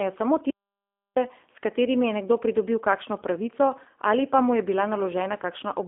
samo s katerimi je nekdo pridobil kakšno pravico ali pa mu je bila naložena kakšna